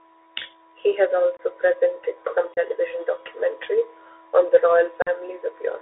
He has also presented some television documentaries on the royal families of Europe.